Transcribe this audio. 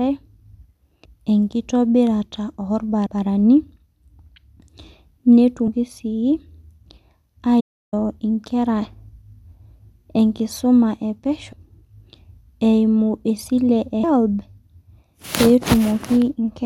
enkitobirata olbaribarani. netumoki sii aishoo nkera enkisuma epesho, eimu esile e helb pee etumoki